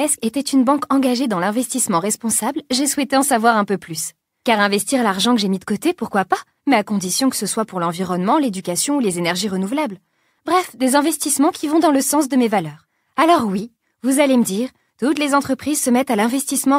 était une banque engagée dans l'investissement responsable, j'ai souhaité en savoir un peu plus. Car investir l'argent que j'ai mis de côté, pourquoi pas, mais à condition que ce soit pour l'environnement, l'éducation ou les énergies renouvelables. Bref, des investissements qui vont dans le sens de mes valeurs. Alors oui, vous allez me dire, toutes les entreprises se mettent à l'investissement